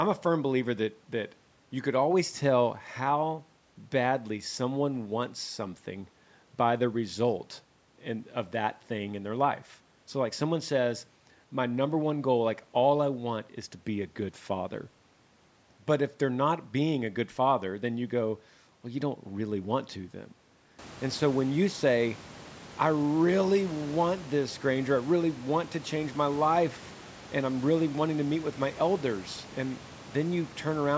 I'm a firm believer that that you could always tell how badly someone wants something by the result and of that thing in their life. So like someone says, my number one goal, like all I want is to be a good father. But if they're not being a good father, then you go, well, you don't really want to then. And so when you say, I really want this, Granger. I really want to change my life. And I'm really wanting to meet with my elders. And then you turn around